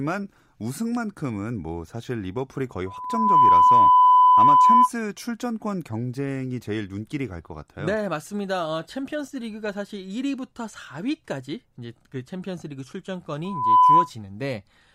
우승만큼은 뭐 사실 리버풀이 거의 확정적이라서 아마 챔스 출전권 경쟁이 제일 눈길이 갈 것 같아요. 네, 맞습니다. 어, 챔피언스 리그가 사실 1위부터 4위까지 이제 그 챔피언스 리그 출전권이 이제 주어지는데